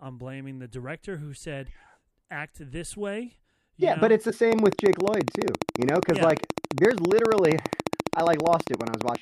I'm blaming the director who said act this way. Yeah, know? but it's the same with Jake Lloyd too. You know, because yeah. like there's literally I like lost it when I was watching